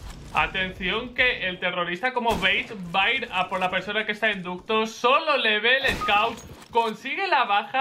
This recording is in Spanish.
Atención que el terrorista, como veis, va a ir a por la persona que está en ducto. Solo le ve el scout. Consigue la baja.